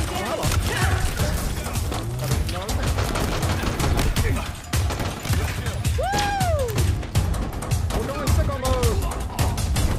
Oh